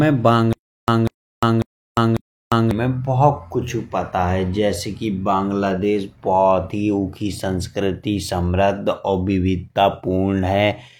बांग्लादेश में बहुत कुछु पता है। जैसे कि बांग्लादेश बहुत ही उखी संस्कृति समृद्ध और विविधतापूर्ण है।